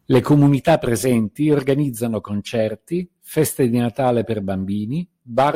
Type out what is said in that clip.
Le comunità presenti organizzano concerti, feste di natale per bambini,